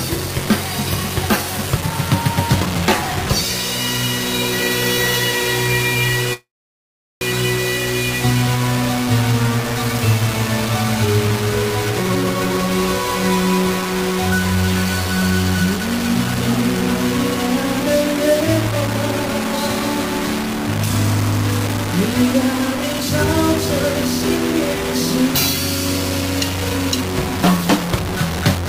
Yeah.